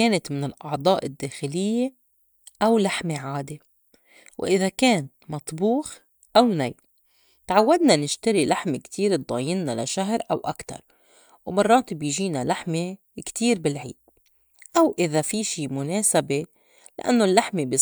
كانت من الأعضاء الدّاخلية أو لحمة عادي وإذا كان مطبوخ أو ني. تعوّدنا نشتري لحمة كتير اتضاينّا لشهر أو أكتر، ومرّات بيجينا لحمة كتير بالعيد أو إذا في شي مُناسبة لإنّو اللّحمة بي